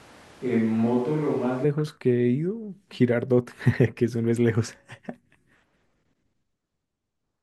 En moto, lo más lejos que he ido, Girardot, que eso no es lejos.